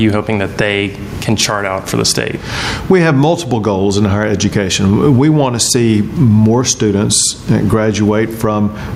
you hoping that they can chart out for the state? We have multiple goals in higher education. We want to see more students graduate from